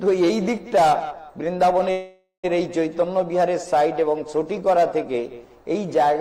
এই দিকটা বৃন্দাবনের এই চৈতন্য বিহারের সাইট এবং ছটি করা থেকে এই